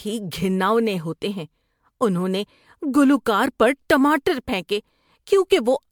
ہی گھناؤنے ہوتے ہیں۔ انہوں نے گلوکار پر ٹماٹر پھینکے کیونکہ وہ